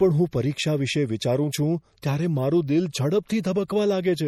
પણ હું પરીક્ષા વિશે વિચારું છું ત્યારે મારું દિલ ઝડપથી ધબકવા લાગે છે.